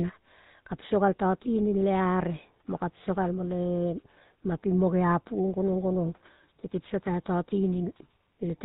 Ka piso gal tatinging le are mo ka piso galmu lema pimo geapuong gonong, gonong. Nete piso tai tatining le te